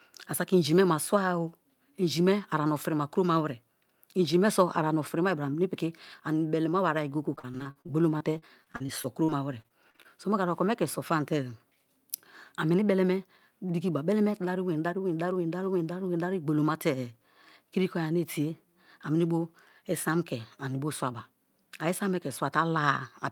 ani saki inji me ma swa-o inji me ariani ofirima kuro ma were, inji me ariani ofirima kuroma were, inji me a ani ofrimai saki a meni piki ani be lemawa ayi goye-e ke ani na gbo lomate ani so kuroma were so moku a okome ke so famatere a meni belema dikiba belema dari weni, dari weni, dari weni, dari gbolomatene kiri konye ane tiye amenibo isam ke ani bio swaba isam me ke swate-e ala-a a